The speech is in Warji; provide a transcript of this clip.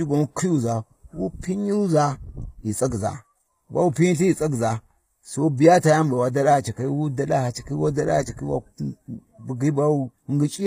gwan wu khiyuʒa wu pinuʒa ghi tsagyiʒa, ba wu piniLthi ghi tsagyiʒa, Sai wa biya sai wa biya ta yani bu wa daɗa hakkakayi wu daɗa haccakhi, wu daɗa haccakai, wa bugyiya ba wu ngic’aya